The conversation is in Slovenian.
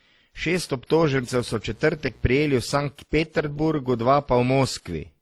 Šest obtožencev so v četrtek prijeli v Sankt Peterburgu, dva pa v Moskvi.